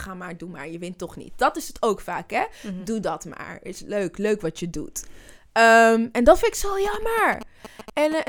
ga maar, doe maar, je wint toch niet. Dat is het ook vaak, hè? Mhm. Doe dat maar. Is leuk, leuk wat je doet. Ehm, en dat vind ik zo jammer. En, eh,